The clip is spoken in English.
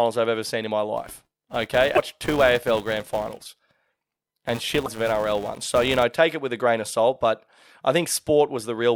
finals I've ever seen in my life. Okay, and watched two AFL grand finals and shitloads of NRL ones. So you know, take it with a grain of salt. But I think sport was the real